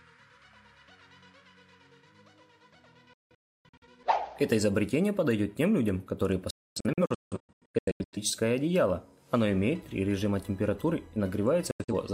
Это изобретение подойдет тем людям, которые постоянно мерзнут. Это электрическое одеяло. Оно имеет три режима температуры и нагревается всего за